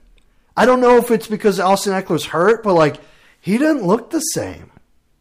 I don't know if it's because Austin Eckler's hurt, but like he didn't look the same.